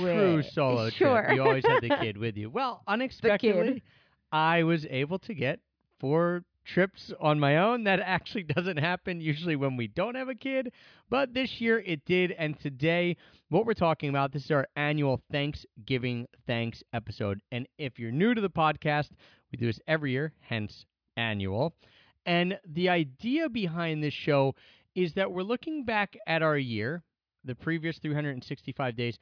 true solo sure. trip. You always had the kid with you. Well, unexpectedly, I was able to get four trips on my own. That actually doesn't happen usually when we don't have a kid, but this year it did. And today, what we're talking about, this is our annual Thanksgiving Thanks episode. And if you're new to the podcast, we do this every year, hence annual. And the idea behind this show is that we're looking back at our year, the previous 365 days,